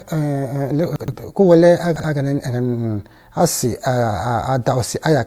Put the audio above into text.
ayaka